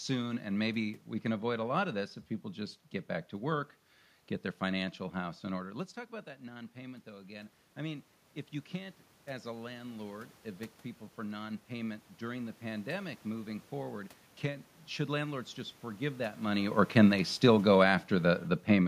soon, and maybe we can avoid a lot of this if people just get back to work, get their financial house in order. Let's talk about that non payment, though, again. I mean, if you can't, as a landlord, evict people for non payment during the pandemic moving forward, can should landlords just forgive that money or can they still go after the, the payment